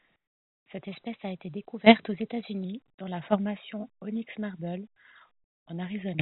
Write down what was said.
Cette espèce a été découverte aux États-Unis dans la formation Onyx Marble en Arizona.